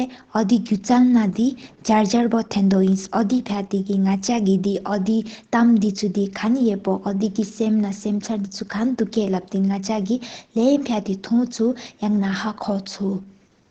ཨོ་དི་ཀུ་ཆལ་ན་ཟར་ཟར་ཕོ་དེན་དོ་ཨིན། ཨོ་དི་ཕ་ཏེ་གི་ནག་ཅ་གི་ཨོ་དི་ཏེམ་དཱ་ཅུ་ཀན་ཧེ་པོ། ཨོ་དི་གི་སེམ་ན་སམ་ཆར་ཁན་ཡེ་བོ། ལ་བྱེས་གི་ནག་ཅ་གི་ལམ་ཕྱ་ཏེ་གི་ཐོག་ཅུ། ཡང་ན་ཧག་ཁོ་ཅུ།